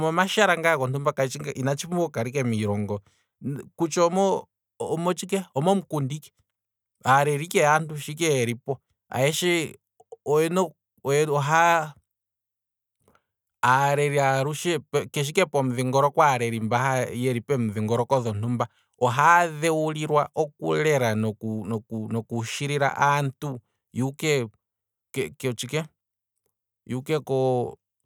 Nomoma shala ngaa gontumba, inatshi pumbwa okukala ike miilongo, okutya omo- omo tshike, omo mukunda ike, aaleli ike yaantu shi yelipo oyena. ohaa, aaleli ike ayeshe keshe ike pomudhingoloko gontumba, ohaya dhewulilwa oku lela noku noku noku shilila aantu yuuke, kotshike, yuke koo,